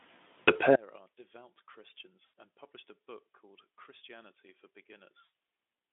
The pair are devout Christians and published a book called "Christianity for Beginners".